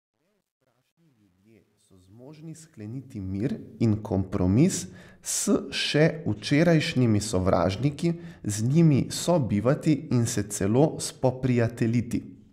Neustrašni ljudje so zmožni skleniti mir in kompromis s še včerajšnjimi sovražniki, z njimi sobivati in se celo spoprijateljiti.